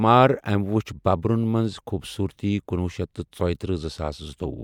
کُمار أمۍ وٕچھ بُبرَن منٛز خوٗبصوٗرتی کنوُہ شیتھ تہٕ ژٔیِتٔرہ زٕساس زٕتوۄہُ۔